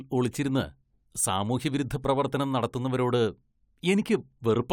ഒളിച്ചിരുന്ന് സാമൂഹ്യവിരുദ്ധ പ്രവര്‍ത്തനം നടത്തുന്നവരോട് എനിക്ക് വെറുപ്പാണ്.